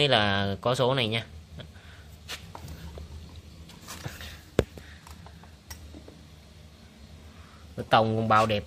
mới là có số này nha bê tông con bao đẹp